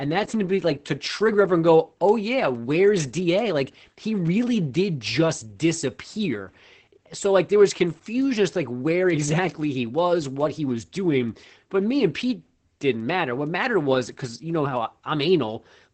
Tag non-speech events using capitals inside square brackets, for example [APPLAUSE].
And that seemed to be like to trigger everyone go, oh yeah, where's DA? Like he really did just disappear. So like there was confusion as to like where [LAUGHS] exactly he was, what he was doing. But me and Pete didn't matter. What mattered was because you know how I'm anal.